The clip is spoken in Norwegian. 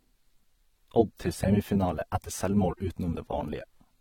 Odd til semifinale etter selvmål utenom det vanlige.